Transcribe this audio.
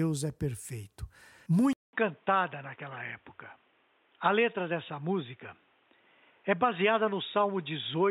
Deus é Perfeito, muito cantada naquela época. A letra dessa música é baseada no Salmo 18,